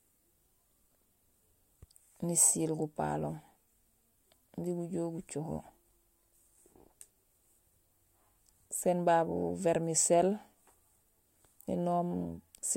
nisiil gupaloom imbi gujool gucoho. Sén babu vermicelle, ninoom